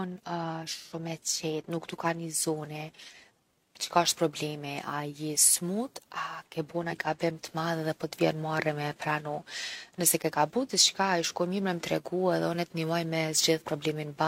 shumë e qetë, nuk tu ka ni zoni. çka osht problemi? A je smut, a ke bo naj gabim t’madh edhe po t’vjen marre me e pranu? Nëse ke gabu diçka ish kon mirë me m’tregu edhe une t’nimoj me e zgjedh problemin